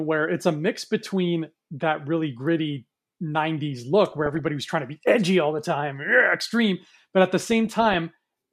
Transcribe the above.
where it's a mix between that really gritty 90s look where everybody was trying to be edgy all the time, extreme, but at the same time,